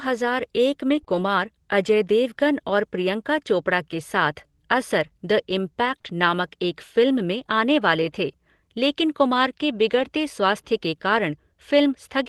हज़ार एक में कुमार, अजय देवगन और प्रियंका चोपड़ा के साथ असर, द इम्पैक्ट नामक एक फ़िल्म में आने वाले थे, लेकिन कुमार के बिगड़ते स्वास्थ्य के कारण फ़िल्म स्थगित